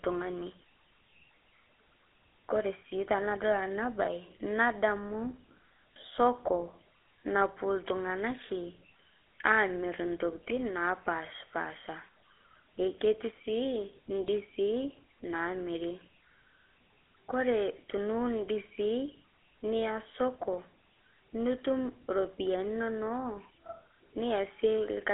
ltung'ana. Kore sii tanadol ana bayi nadamu soko napoo ltung'ana shii amiir ntokitin napashpasha. Eeh ketii sii ndiisi namiiri. Kore tiniuun ndisii niyaa soko nituum ropiani enono niasie